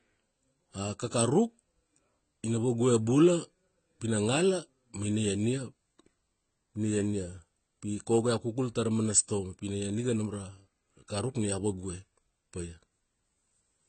A kakaruk, i na vague bula, pi na ngala ma ina iania, ina iania. Pi koko iau kukul tara umana store. Ma pi ina ian ika nam ra, kakaruk ni iau vague, paia.